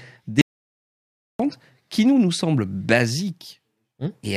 des différentes qui nous, nous semblent basiques hum. et